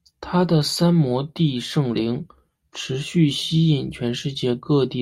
他的三摩地圣陵持续吸引全世界各地